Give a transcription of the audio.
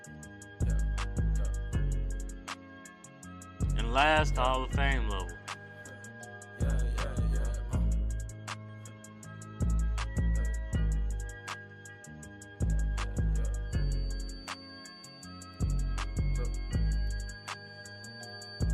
And last, the Hall of Fame level. Thank you.